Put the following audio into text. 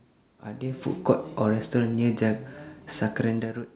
Are There Food Courts Or restaurants near Jacaranda Road